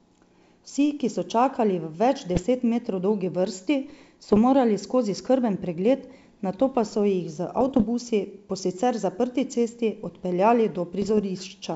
Vsi, ki so čakali v več deset metrov dolgi vrsti, so morali skozi skrben pregled, nato pa so jih z avtobusi po sicer zaprti cesti odpeljali do prizorišča.